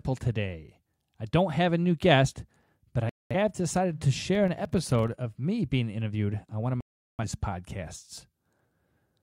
today. I don't have a new guest, but I have decided to share an episode of me being interviewed on one of podcasts.